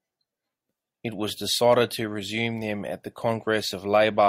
It was decided to resume them at the Congress of Laibach